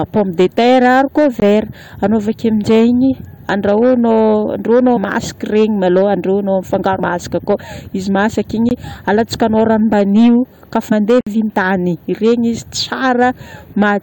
pomme de terre, haricots verts. Anao avake amizay igny andrahognao, andrahognao, andrognao masaka regny maloha, andrahognao mifangaro masaka akao. Izy masaka igny alatsakanao ranom-banio, kafa mandevy i tany. Regny izy tsara,